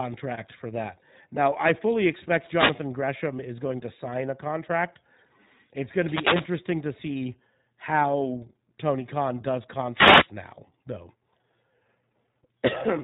contract for that. Now I fully expect Jonathan Gresham is going to sign a contract. It's going to be interesting to see how Tony Khan does contracts now, though.